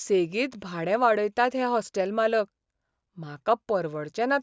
सेगीत भाडें वाडयतात हे हॉस्टेल मालक, म्हाका परवडचेना